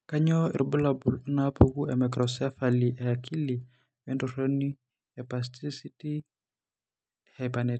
Kainyio irbulabul onaapuku eMicrocephaly eakili entoroni espasticity ehypernatremia?